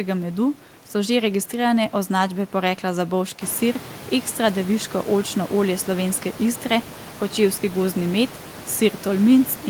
medu so že registrirane označbe porekla za bovški sir, ekstra deviško oljčno olje Slovenske Istre, kočevski gozdni med, sir tolminc